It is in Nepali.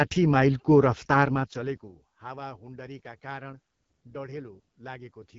साठी माइलको रफ्तारमा चलेको हावाहुन्डरीका कारण डढेलो लागेको